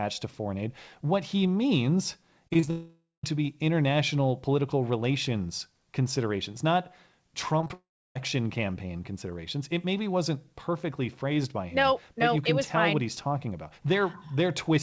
attached to foreign aid. What he means is to be international political relations considerations, not Trump reelection campaign considerations. It maybe wasn't perfectly phrased by him. No, but no, you can tell fine. what he's talking about. They're they're twisting